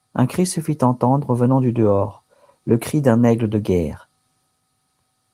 Un cri se fit entendre, venant du dehors : le cri d'un aigle de guerre.